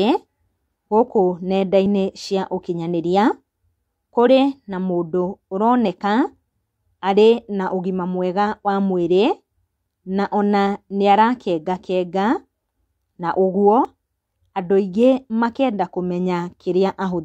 gũkũ nenda-inĩ cia ũkinyanĩria kũrĩ mũndũ ũroneka arĩ na ũgima mwega wa mwĩrĩ na ona nĩ arakengakenga. Na ũguo andũ aingĩ makenda kũmenya kĩrĩa